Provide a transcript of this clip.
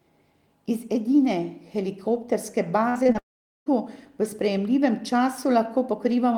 Iz edine helikopterske baze na v sprejemljivem času lahko pokrivamo